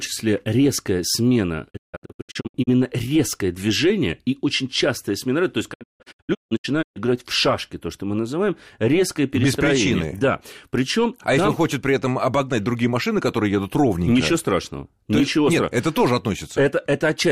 числе резкая смена ряда, причем именно резкое движение и очень частая смена ряда, то есть когда люди начинают играть в шашки, то, что мы называем, резкое перестроение. Без причины. Да. Причем а там... если он хочет при этом обогнать другие машины, которые едут ровненько? Ничего страшного. То Ничего есть, нет, страшного. это тоже относится. Это, это отчасти